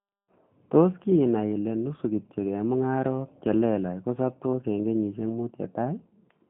Tos kiinai ile nusu kityok en mung'arok che lelach, kosoptos en kenyisiek mut che tai?